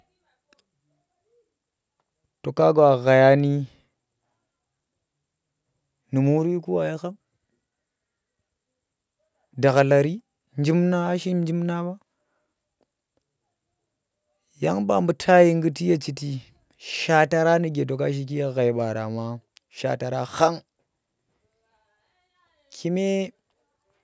to kagwa ghaya ni nu muun ku wayi khang dakhlari njiu nang a shim khar mu njiv na ɓa yang ba buu tayi ngguti ye chiti shaatara nuke to ka shiki ye ghai baara ma shaatara khang kume